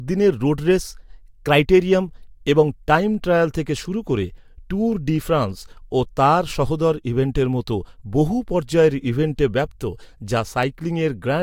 একদিনের road race, criterium, এবং time trial থেকে শুরু করে ট্যুর ডি ফ্রান্স ও তার সহোদর ইভেন্টের মতো বহু পর্যায়ের ইভেন্টে ব্যাপ্ত, যা সাইক্লিংয়ের গ্র্যান্ড